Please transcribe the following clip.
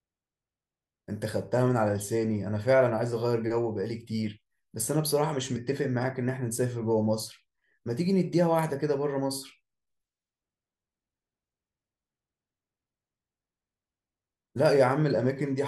انت خدتها من على لساني انا فعلا عايز اغير جو بقالي كتير بس انا بصراحة مش متفق معاك ان احنا نسافر جوه مصر ما تيجي نديها واحدة كده بره مصر لا يا عم الاماكن دي